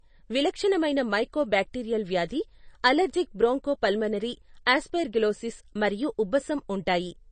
విలక్షణమైన మైకోబాక్టీరియల్ వ్యాధి, allergic bronchopulmonary aspergillosis మరియు ఉబ్బసం ఉంటాయి.